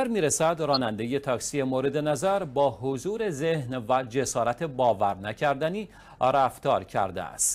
میرسد راننده تاکسی مورد نظر با حضور ذهن و جسارت باور نکردنی رفتار کرده است.